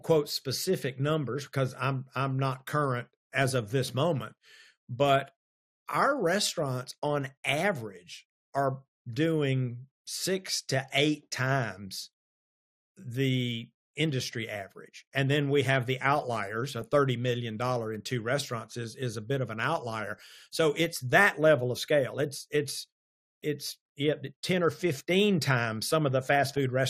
quote specific numbers because i'm i'm not current as of this moment but our restaurants on average are doing six to eight times the industry average. And then we have the outliers, a $30 million in two restaurants is is a bit of an outlier. So it's that level of scale. It's it's it's yeah, 10 or 15 times some of the fast food